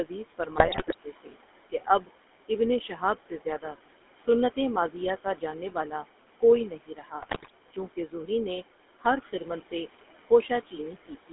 عبدالعزیزؓ فرمایا کرتے تھے کہ اب ابن شہاب سے زیادہ سنت ماضیہ کا جاننے والا کوئی نہیں رہا چونکہ زہری نے ہر خرمن سے خوشہ چینی کی